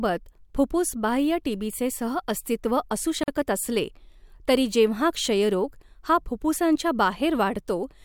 फुफ्फुसबाह्य टीबीचे सहअस्तित्व असू शकत असले, तरी जेव्हा क्षयरोग हा फुफ्फुसांच्या बाहेर वाढतो,